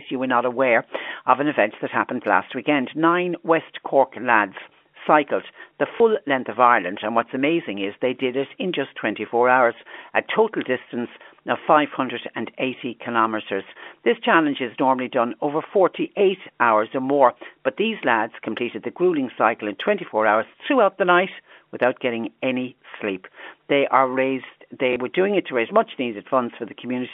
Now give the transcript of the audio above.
you were not aware, of an event that happened last weekend. Nine West Cork lads cycled the full length of Ireland. And what's amazing is they did it in just 24 hours, a total distance of 580 kilometres. This challenge is normally done over 48 hours or more, but these lads completed the grueling cycle in 24 hours throughout the night, without getting any sleep. They are raised, they were doing it to raise much needed funds for the community